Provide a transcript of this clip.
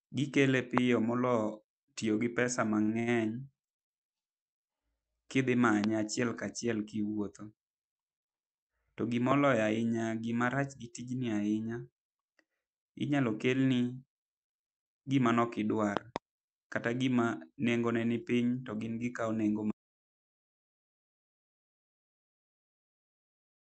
gi kelo piyo molo tiyo gi pesa ma ng'eny ki idhi manye achiel kaachiel ki iwuotho. To gi ma moloyo ainya gi ma rach gi tijni ainya inyalo kel ni gi ma ne ok idwar kata gi ma nengo ne ni piny to gin gi kawo nengo ma